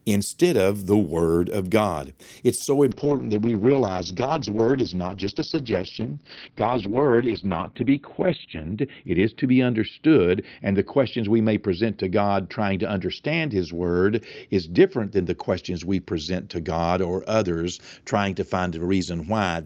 instead of the Word of God. It's so important that we realize God's Word is not just a suggestion, God's Word is not to be questioned, it is to be understood, and the questions we may present to God trying to understand His Word is different than the questions we present to God or others trying to find a reason why